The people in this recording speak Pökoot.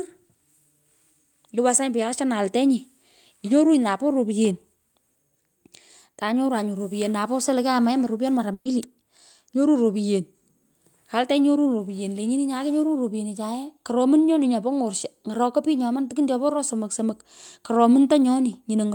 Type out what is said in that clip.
iwasanyi, piasiin aaltenyi, nyoronyi napoo ropoyen, ta nyorwan nyo ropyen napoo suwinenyi, lo kyaaman ropyen mara mbili, nyoroni ropyen, altenyi inyoronyi, ropyen lenyini. nyae kenyorunyi, ropyenichae koromin nyoni nyopo ng’orsho, ng'orokoi pich nyoman, tukwun chopo oroo somok somok, koromunto nyoni nyino